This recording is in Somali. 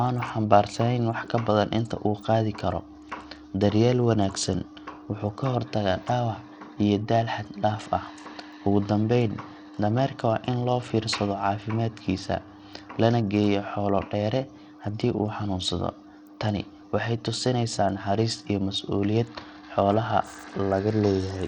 aanu xambaarsanayn wax ka badan inta uu qaadi karo. Daryeel wanaagsan wuxuu ka hortagaa dhaawac iyo daal xad-dhaaf ah. Ugu dambayn, dameerka waa in loo fiirsado caafimaadkiisa, lana geeyo xoolo-dheere haddii uu xanuunsado. Tani waxay tusinaysaa naxariis iyo mas’uuliyad xoolaha laga leeyahay.